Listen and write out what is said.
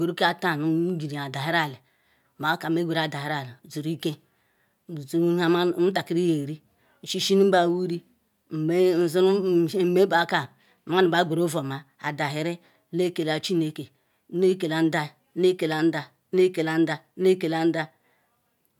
qweruka taa nuyeriya daherieli maka meqwera daherichi surike susuru nha ma nu-omutakiribyeri shishunuba wari nme nsunu nmekpaka munuba qweru ovuoma adahiri ne-ekela-chineke nnekela ndah nnekela ndah nnekela ndah nnekela ndah